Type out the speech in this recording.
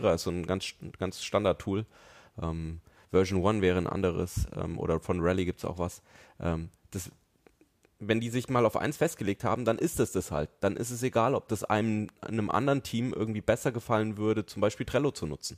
Jira ist so ein ganz, ganz Standard-Tool. Ähm, Version 1 wäre ein anderes ähm, oder von Rally gibt's auch was. Ähm, das, wenn die sich mal auf eins festgelegt haben, dann ist es das halt. Dann ist es egal, ob das einem, einem anderen Team irgendwie besser gefallen würde, zum Beispiel Trello zu nutzen